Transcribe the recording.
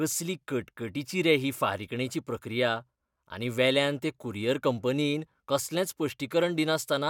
कसली कटकटीची रे ही फारीकणेची प्रक्रिया. आनी वेल्यान ते कुरियर कंपनीन कसलेंच स्पश्टीकरण दिनासतना